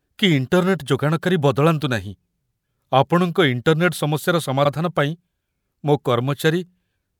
କି ଇଣ୍ଟରନେଟ୍‌ ଯୋଗାଣକାରୀ ବଦଳାନ୍ତୁ ନାହିଁ, ଆପଣଙ୍କ ଇଣ୍ଟରନେଟ୍‌ ସମସ୍ୟାର ସମାଧାନ ପାଇଁ ମୋ କର୍ମଚାରୀ